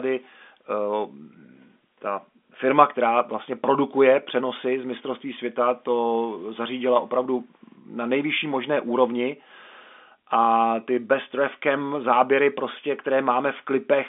tady uh, ta firma, která vlastně produkuje přenosy z mistrovství světa, to zařídila opravdu na nejvyšší možné úrovni a ty best cam záběry prostě, které máme v klipech,